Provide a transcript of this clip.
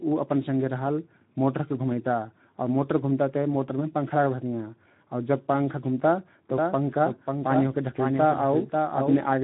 उ अपन सँघे रहल मोटर ओहके घुमैता आउ मोटर घुमता ते मोटरमे पंखा लागल रहतियाँ आउ जब पंखा घुम्ता तउ पंखा पानी ओहके ढकिल्ता आउ अपने